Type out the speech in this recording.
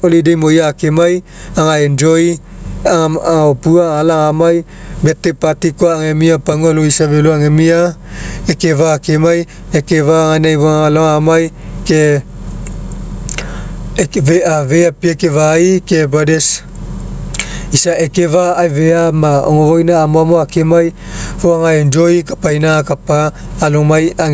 holifmday imoi akemai aga'enjoy agaopua agao agamai birthday party koa agemia pagua alo isa felo agemia ke apie ekefa'a ke brothers isa ekefa'a aifea ma ogofoina amoamo akemai fou aga'enjoy kapaina agakapai alomai